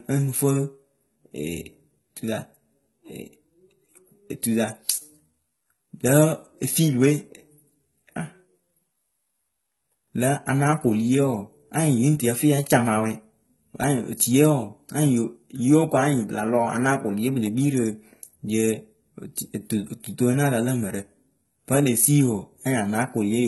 ŋ fɨ lǝ̌ efilipwe aŋ lǝ̌ anaa koŋye wɔɔ anyɩŋ yɨŋ tɨ yǝ fɩɩ yacamawɛ anyɩŋ otuiye wɔɔ anyɩŋ yo yɨyookuŋ anyɩ pɨla lɔ anaa koŋye pɨle kpiirɨ yɨ oti otɨ otunasa lǝ mǝrǝ. bvǝ elesiyɩ wɔɔ anyɩŋ anaa koŋye